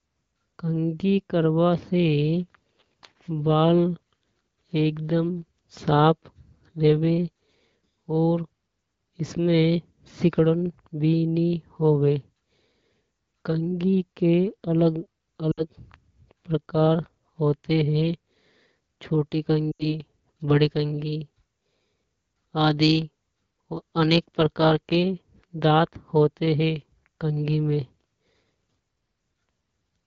कंघी करबा से बाल एकदम साफ रेवे और इनमें सिकुड़न भी नि होवे। कंघी के अलग अलग प्रकार होते है। जैसे छोटी कंघी बड़ी कांगों आदि कई प्रकार के दात होते हे कंघी में।